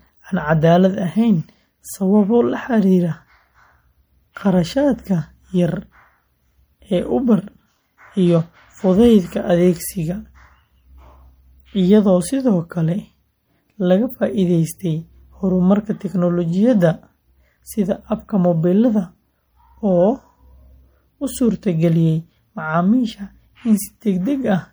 aan cadaalad ahayn sababo la xiriira kharashaadka yar ee Uber iyo fudaydka adeeggiisa, iyadoo sidoo kale laga faa'iidaystay horumarka tiknoolajiyadda sida app-ka mobilada oo u suurtageliyay macaamiisha in si degdeg ah